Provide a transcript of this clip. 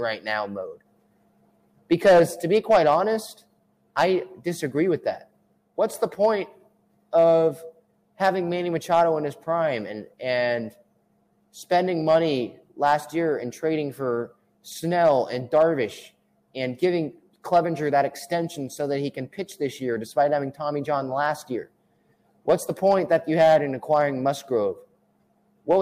right now mode. Because to be quite honest, I disagree with that. What's the point of having Manny Machado in his prime and and spending money last year and trading for Snell and Darvish and giving Clevinger that extension so that he can pitch this year, despite having Tommy John last year? What's the point that you had in acquiring Musgrove? What